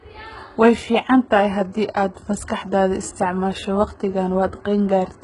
Way fiican tahay haddii aad maskaxdaada isticmaasho wakhtigan waad qeeyn gartaay